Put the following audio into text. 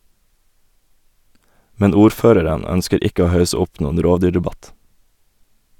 Men ordføreren ønsker ikke å hausse opp noen rovdyrdebatt.